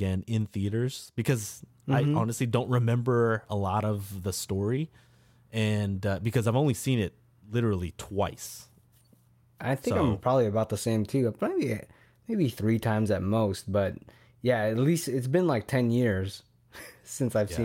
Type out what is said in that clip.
again in theaters because Mm-hmm. I honestly don't remember a lot of the story, and uh, because I've only seen it literally twice. I think so. I'm probably about the same too. Maybe maybe three times at most, but yeah, at least it's been like ten years since I've yeah. seen